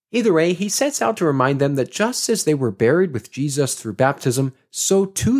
Either way, he sets out to remind them that just as they were buried with Jesus through baptism, so too